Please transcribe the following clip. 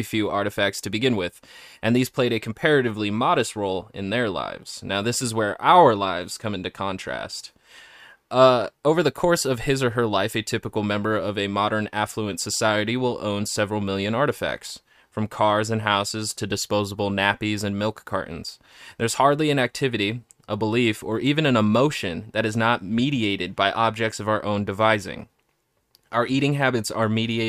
few artifacts to begin with, and these played a comparatively modest role in their lives. Now, this is where our lives come into contrast. Uh, over the course of his or her life, a typical member of a modern affluent society will own several million artifacts, from cars and houses to disposable nappies and milk cartons. There's hardly an activity, a belief, or even an emotion that is not mediated by objects of our own devising. Our eating habits are mediated